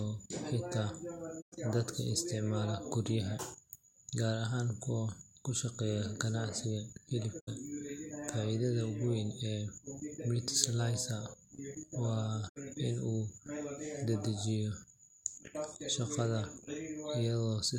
xitaa dadka isticmaala guryaha, gaar ahaan kuwa ku shaqeeya ganacsiga hilibka. Faa’iidada ugu weyn ee meat slicer waa in uu dedejiyo shaqada iyadoo si